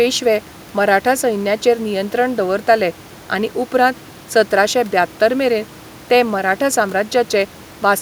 पेशवे मराठा सैन्याचेर नियंत्रण दवरताले आनी उपरांत सतराशे ब्यात्तर मेरेन ते मराठा साम्राज्याचे